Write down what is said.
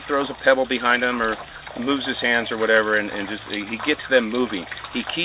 throws a pebble behind them or moves his hands or whatever, and, and just he gets them moving. He keep